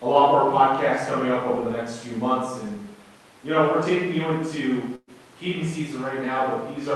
a lot more podcasts coming up over the next few months. And, you know, we're taking you into heating season right now, but these